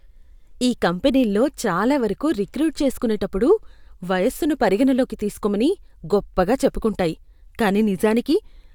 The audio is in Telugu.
ఈ కంపెనీల్లో చాలా వరకు రిక్రూట్ చేస్కునేటప్పుడు వయస్సును పరిగణనలో తీసుకోమని గొప్పగా చెప్పుకుంటాయి కానీ నిజానికి,